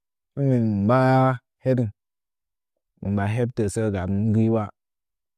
mba heɓtikɨn hɨnim mba heɓtə səə gamɨn gii wa